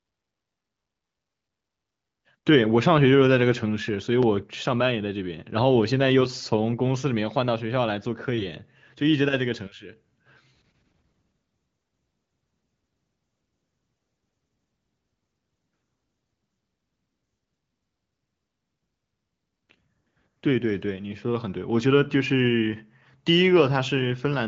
对，我上学就是在这个城市，所以我上班也在这边，然后我现在又从公司里面换到学校来做科研，就一直在这个城市，对对对，你说的很对。我觉得就是第一个，它是芬兰